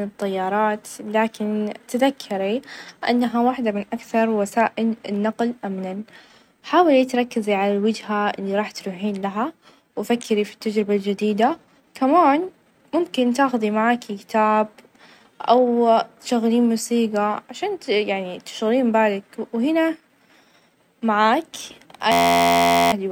الطيارات، لكن تذكري إنها واحدة من أكثر وسائل النقل أمنًا ، حاولي تركزي على الوجهة اللي راح تروحين لها ، وفكري في التجربة الجديدة، كمان ممكن تاخذي معاكي كتاب ،أو تشغلين موسيقى عشان- ت- يعني تشغلين بالك ،وهنا معاك أحد